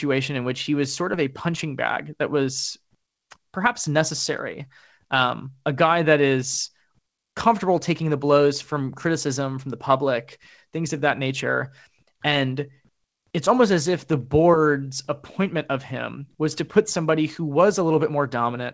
situation in which he was sort of a punching bag that was perhaps necessary. Um, a guy that is comfortable taking the blows from criticism from the public, things of that nature. And it's almost as if the board's appointment of him was to put somebody who was a little bit more dominant,